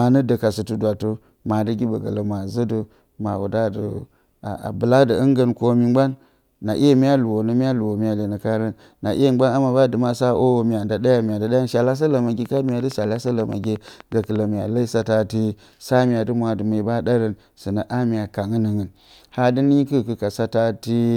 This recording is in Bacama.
nǝ dǝ ka sɨtɨ dwattǝ, ma dɨ giɓǝ gǝlǝ ma zǝ dǝ. ma wudǝ a dɨ bɨla dǝ hɨngǝn kormi mgban. Na 'ye mya luwo nǝ mya luwo mya lyenǝ karǝn. na 'ye mgban ama ɓa dɨma a sa, ǝ'ǝ mya nda ɗa yang mya, shalasǝ lǝmǝgi kat mya dɨ shalasǝ lǝmǝgye. Gǝkɨlǝ mya le satǝ atɨ, sa mya dɨ mwo a dɨ mya ɗarǝn. sɨnǝ a mya kanǝ nǝngɨn. Haa dɨ nɨnyi kɨr-kɨr ka satǝ atɨ,